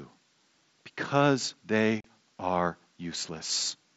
because they are useless.